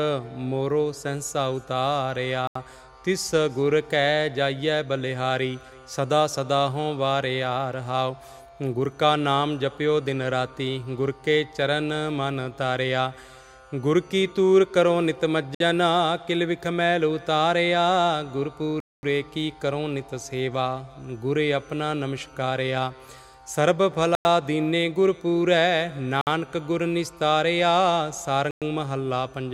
ਮੋਰੋ ਸੰਸਾ ਉਤਾਰਿਆ ਤਿਸ ਗੁਰ ਕੈ ਜਾਈਐ ਬਲਿਹਾਰੀ ਸਦਾ ਸਦਾ ਹੋਂ ਵਾਰਿਆ ਰਹਾਉ ਗੁਰ ਕਾ ਨਾਮ ਜਪਿਓ ਦਿਨ ਰਾਤੀ ਗੁਰ ਕੇ ਚਰਨ ਮਨ ਤਾਰਿਆ ਗੁਰ ਕੀ ਤੂਰ ਕਰੋ ਨਿਤ ਮੱਜਨ ਕਿਲ ਵਿਖ ਮੈਲ ਉਤਾਰਿਆ ਗੁਰਪੂਰੇ ਕੀ ਕਰੋ ਨਿਤ ਸੇਵਾ ਗੁਰੇ ਆਪਣਾ ਨਮਸਕਾਰਿਆ ਸਰਬ ਫਲਾ ਦੀਨੇ ਗੁਰਪੂਰੈ ਨਾਨਕ ਗੁਰ ਨਿਸਤਾਰਿਆ ਸਾਰੰਗ ਮਹੱਲਾ